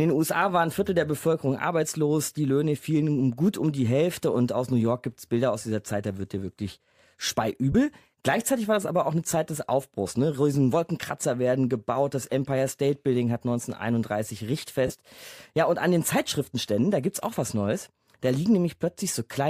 den USA waren Viertel der Bevölkerung arbeitslos, die Löhne fielen um gut um die Hälfte und aus New York gibt es Bilder aus dieser Zeit, da wird dir wirklich speiübel. Gleichzeitig war das aber auch eine Zeit des Aufbruchs. Ne? Riesenwolkenkratzer werden gebaut, das Empire State Building hat 1931 Richtfest. Ja, und an den Zeitschriftenständen, da gibt es auch was Neues. Da liegen nämlich plötzlich so kleine,